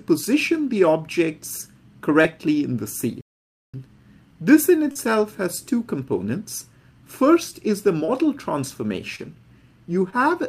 position the objects correctly in the scene. This in itself has two components. First is the model transformation. You have